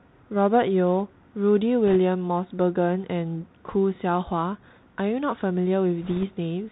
Robert Yeo Rudy William Mosbergen and Khoo Seow Hwa Are YOU not familiar with These Names